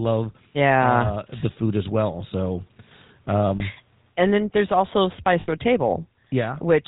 love yeah. Uh, the food as well. So um, and then there's also Spice Road Table. Yeah. Which